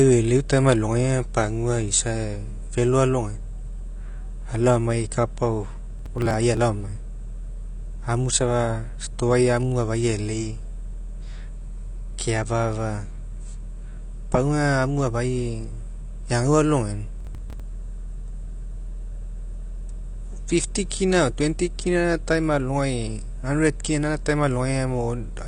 e'eleu time alogai aga pagua isa efelo alogaina alao amai kapa ao lai alao amai amu safa stoai amu afai e'elei fifty kina o twenty kina gaina time alogai hundred kina gain time alogai